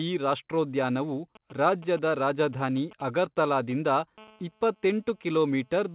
ಈ ರಾಷ್ಟ್ರೋದ್ಯಾನವು ರಾಜ್ಯದ ರಾಜಧಾನಿ ಅಗರ್ತಲಾದಿಂದ ಇಪ್ಪತ್ತೆಂಟು ಕಿಲೋಮೀಟರ್